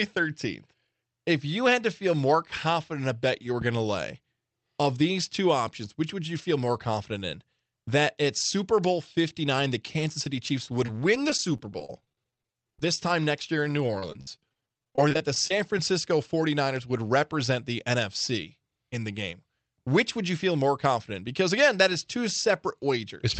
13th. If you had to feel more confident a bet you were going to lay of these two options, which would you feel more confident in? That at Super Bowl 59, the Kansas City Chiefs would win the Super Bowl this time next year in New Orleans or that the San Francisco 49ers would represent the NFC in the game? Which would you feel more confident? Because again, that is two separate wagers. Is